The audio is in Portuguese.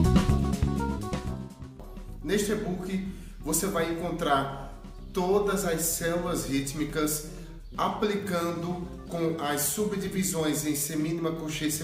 Neste e-book você vai encontrar todas as células rítmicas aplicando com as subdivisões em semínima cocheia e